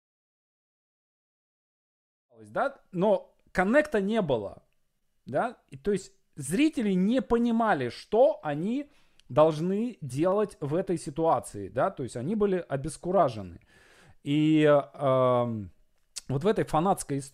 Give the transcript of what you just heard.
представление э, развивалось, да? Но коннекта не было. Да? И, то есть зрители не понимали, что они должны делать в этой ситуации. Да? То есть они были обескуражены. И э, вот в этой фанатской